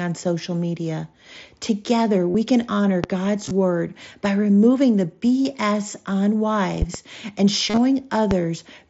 on social media. Together, we can honor God's word by removing the BS on wives and showing others